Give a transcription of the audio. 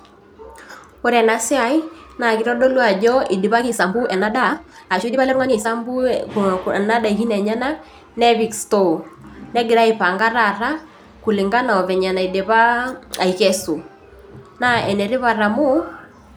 Ore enasia na kitadolu ajo idipaki aisambu ena daa ashu idipa ele tung'ani aisambua enadaa enyenak nepik store negira aipanga taata kulingana o vyenye naidipa aikesu na enetipat amu